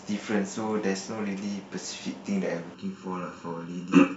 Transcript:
different so that's so lady perceptive thing that I'm looking for lah for lady